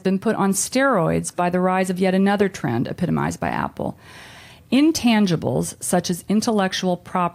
been put on steroids by the rise of yet another trend epitomized by Apple Intangibles, such as intellectual property